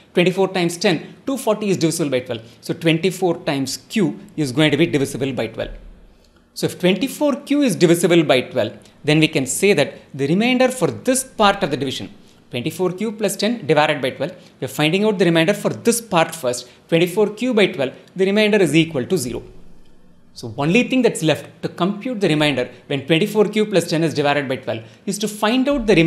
24 times 10, 240 is divisible by 12. So 24 times q is going to be divisible by 12. So if 24q is divisible by 12, then we can say that the remainder for this part of the division, 24q plus 10 divided by 12. We are finding out the remainder for this part first. 24q by 12, the remainder is equal to 0. So only thing that's left to compute the remainder when 24q plus 10 is divided by 12 is to find out the